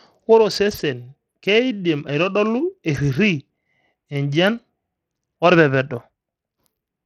ore osesen naa keidim aitodolu ,eriri, enjian, orpepedo.